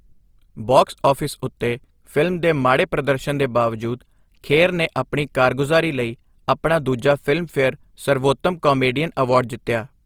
Box office ਉੱਤੇ film ਦੇ ਮਾੜੇ ਪ੍ਰਦਰਸ਼ਨ ਦੇ ਬਾਵਜੂਦ, ਖੇਰ ਨੇ ਆਪਣੀ ਕਾਰਗੁਜ਼ਾਰੀ ਲਈ ਆਪਣਾ ਦੂਜਾ ਫ਼ਿਲਮਫੇਅਰ ਸਰਵੋਤਮ ਕਾਮੇਡੀਅਨ ਅਵਾਰਡ ਜਿੱਤਿਆ।